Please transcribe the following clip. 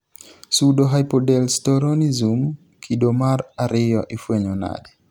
pseudohypoaldosteronism kido mar ariyo ifwenyo nade?